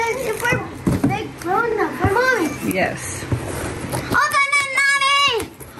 but if we're big grown up, we're mommy. Yes. Open it, mommy.